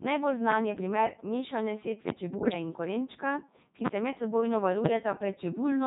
Najbolj znan je primer mešane setve čebule in korenčka, ki se medsebojno varujeta pred čebulno